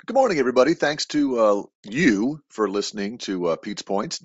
Good morning, everybody. Thanks to uh, you for listening to uh, Pete's Points